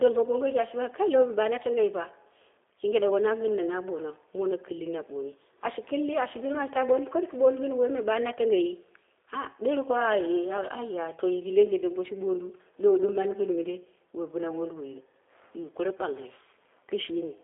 don bo gonggji, ashi ɓalmai kai lowo ma ɓamu na tangay fa. Shi yire fa wona ginna na ɓonau mona killi na booni, ashi kɨlli ashi gɨrmai ashi taa boom koɗi ku booni ko lowoi me manu na tangeyi. A ɗiiru kwa e. Ayya to yiji lenje dimbo shi booni du? To lowo shi mani bin mindei? Woi bina wunduwoiu yu koro ɓanghai kishimi